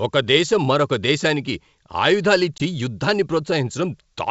ఒక దేశం మరొక దేశానికి ఆయుధాలు ఇచ్చి యుద్ధాన్ని ప్రోత్సహించడం దారుణం.